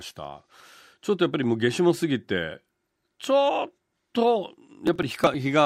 したちょっとやっぱりもう夏至も過ぎてちょっとやっぱり日か日が